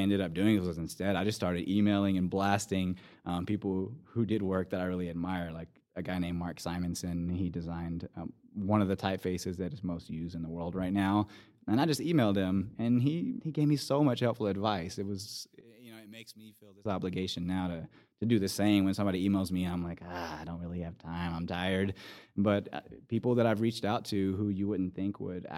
ended up doing was instead, I just started emailing and blasting um, people who did work that I really admire, like a guy named Mark Simonson. He designed um, one of the typefaces that is most used in the world right now. And I just emailed him, and he, he gave me so much helpful advice. It was, it, you know, it makes me feel this obligation now to, to do the same when somebody emails me. I'm like, ah, I don't really have time. I'm tired. But uh, people that I've reached out to who you wouldn't think would